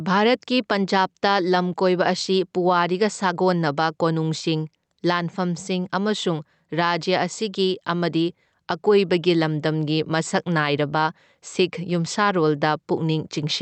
ꯚꯥꯔꯠꯀꯤ ꯄꯟꯖꯥꯕꯇ ꯂꯝꯀꯣꯏꯕ ꯑꯁꯤ ꯄꯨꯋꯥꯔꯤꯒ ꯁꯥꯒꯣꯟꯅꯕ ꯀꯣꯅꯨꯡꯁꯤꯡ, ꯂꯥꯟꯐꯝꯁꯤꯡ ꯑꯃꯁꯨꯡ ꯔꯥꯖ꯭ꯌ ꯑꯁꯤꯒꯤ ꯑꯃꯗꯤ ꯑꯀꯣꯢꯕꯒꯤ ꯂꯝꯗꯝꯒꯤ ꯃꯁꯛ ꯅꯥꯢꯔꯕ ꯁꯤꯈ ꯌꯨꯝꯁꯥꯔꯣꯜꯗ ꯄꯨꯛꯅꯤꯡ ꯆꯤꯡꯁꯤꯜꯂꯤ꯫